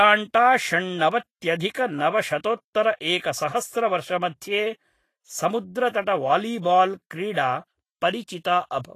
Atlanta षण्णवत्यधिकनवशतोत्तरएकसहस्रवर्षमध्ये समुद्रतटवालीबाल् क्रीडा परिचिता अभवत्।